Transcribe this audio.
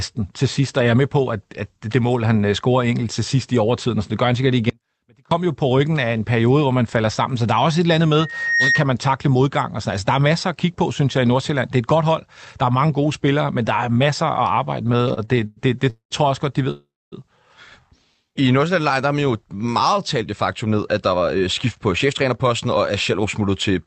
næsten til sidst. Og jeg er med på, at, at det mål, han øh, scorer enkelt til sidst i overtiden, og så det gør han sikkert igen. kom jo på ryggen af en periode, hvor man falder sammen. Så der er også et eller andet med, hvordan kan man takle modgang og sådan Altså, der er masser at kigge på, synes jeg, i Nordsjælland. Det er et godt hold. Der er mange gode spillere, men der er masser at arbejde med, og det, det, det tror jeg også godt, de ved. I Nordsjælland der har man jo meget talt det faktum ned, at der var øh, skift på cheftrænerposten, og at Sjælrup smuttede til